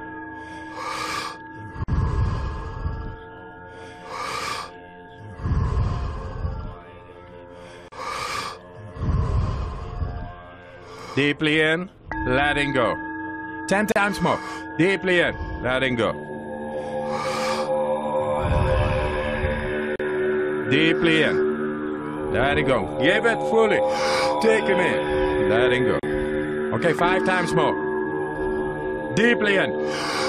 Deeply in, letting go. Ten times more. Deeply in, letting go. Deeply in. Let it go. Give it fully. Take him in. Let him go. Okay, five times more. Deeply in.